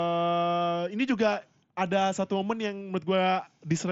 uh, ini juga ada satu momen yang menurut gue disrespect